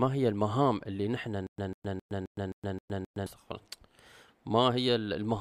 ما هي المهام اللي نحن استغفر ما هي المهارات